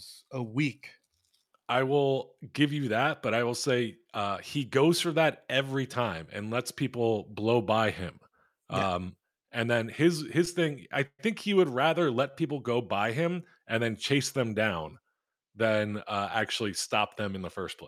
a week. I will give you that, but I will say uh, he goes for that every time and lets people blow by him. Yeah. Um, and then his his thing i think he would rather let people go by him and then chase them down than uh, actually stop them in the first